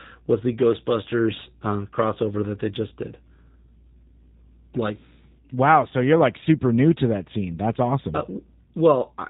was the Ghostbusters uh, crossover that they just did. Like, wow! So you're like super new to that scene. That's awesome. Uh, well,